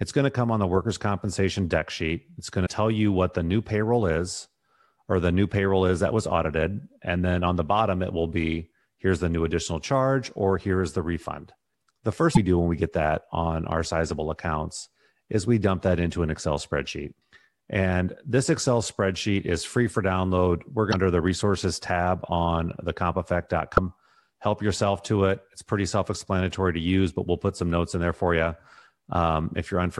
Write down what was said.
It's going to come on the workers' compensation deck sheet. It's going tell you what the new payroll is or the new payroll is that was audited. And then on the bottom, it will be here's the new additional charge or here is the refund the first we do when we get that on our sizable accounts is we dump that into an Excel spreadsheet. And this Excel spreadsheet is free for download. We're going under the resources tab on thecompeffect.com. Help yourself to it. It's pretty self explanatory to use, but we'll put some notes in there for you um, if you're